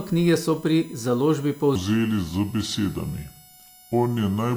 knjige so pri založbi povzeli z besedami: "On je